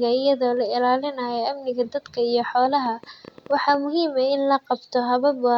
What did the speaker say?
iyadoo la ilaalinayo amniga dadka iyo xoolaha, waxaa muhiim ah in la qaato habab